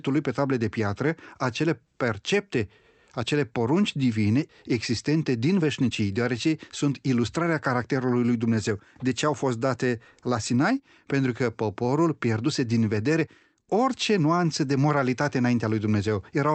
lui pe table de piatră acele percepte, acele porunci divine existente din veșnicii, deoarece sunt ilustrarea caracterului lui Dumnezeu. De ce au fost date la Sinai? Pentru că poporul pierduse din vedere orice nuanță de moralitate înaintea lui Dumnezeu. Erau